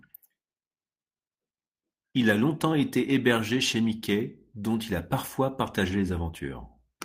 Il a longtemps été hébergé chez Mickey dont il a parfois partagé les aventures.